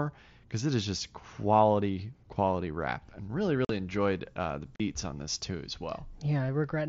because it is just quality, quality rap. And really, really enjoyed uh, the beats on this too as well. Yeah, I regret